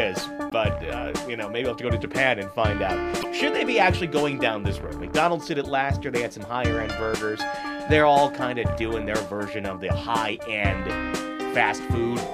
is, but, uh, you know, maybe I'll have to go to Japan and find out. Should they be actually going down this road? McDonald's did it last year, they had some higher end burgers. They're all kind of doing their version of the high end fast food,